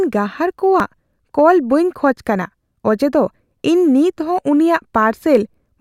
ᱜᱟᱦᱟᱨ ᱠᱚᱣᱟᱜ ᱠᱚᱣᱟᱜ ᱠᱚᱞ ᱵᱟᱹᱧ ᱠᱷᱚᱡ ᱠᱟᱱᱟ ᱚᱡᱮᱫᱚ ᱤᱧ ᱱᱤᱛᱦᱚᱸ ᱩᱱᱤᱭᱟᱜ ᱯᱟᱨᱥᱮᱞ